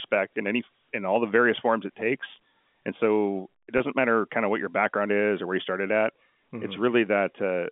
disrespect in any in all the various forms it takes. And so it doesn't matter kind of what your background is or where you started at. Mm-hmm. It's really that uh,